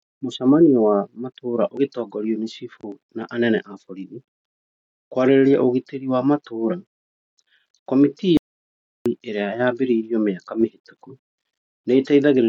Mũcemanio wa matũra ũgĩtongorio nĩ cibũ na anene a borithi, kwarĩrĩria ũgitĩri wa matũra. Committe ĩrĩa yambĩrĩirio mĩaka mĩhĩtũku nĩĩteithagĩrĩria